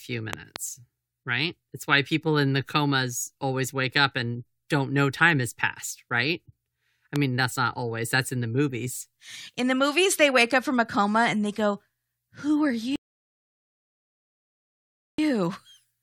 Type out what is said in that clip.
few minutes right? It's why people in the comas always wake up and don't know time has passed, right? I mean, that's not always, that's in the movies. In the movies, they wake up from a coma and they go, Who are you?